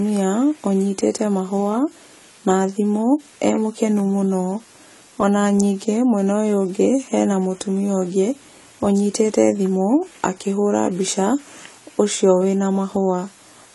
ũnyitĩte mahũa, na thimũ e mũkenu mũno. Ona nyingĩ mwena ũyũ ũngĩ hena mũtumia ũngĩ ũnyitĩte thimũ akĩhũra mbica ũcio wĩna mahũa,